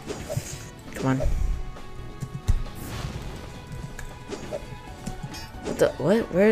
Come on. What the? What? Where